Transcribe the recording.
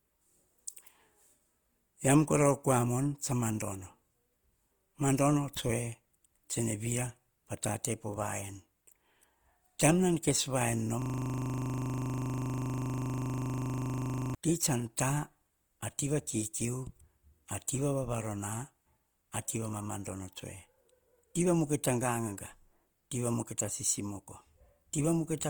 Eam kora o koamon tsa mandono, mandono tsue tsene vira patate po vaen taim nan kes vaen nom ati tsan ta ati va kikiu, ati vavarona, ati va mamadono tsue. Ti vamukai ta gangaga, ti va mukaitai sisimoko tiva mukai ta